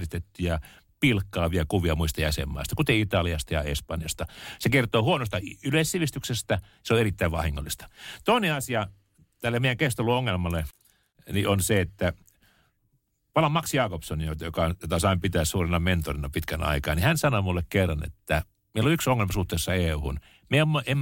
vääritettyjä, pilkkaavia kuvia muista jäsenmaista, kuten Italiasta ja Espanjasta. Se kertoo huonosta yleissivistyksestä, se on erittäin vahingollista. Toinen asia tälle meidän kestoluongelmalle, niin on se, että palaan Max Jakobson, joka, jota sain pitää suurena mentorina pitkän aikaa, niin hän sanoi mulle kerran, että meillä on yksi ongelma suhteessa EU-hun. Me emme